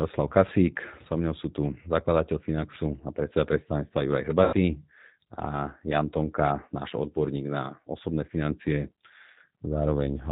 Jaroslav Kasík, so mnou sú tu zakladateľ Finaxu a predseda predstavenstva Juraj Hrbatý a Jan Tonka, náš odborník na osobné financie, zároveň